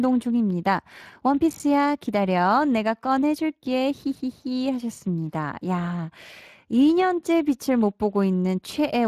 운동 중입니다. 원피스야 기다려. 내가 꺼내줄게. 히히히 하셨습니다. 야, 2년째 빛을 못 보고 있는 최애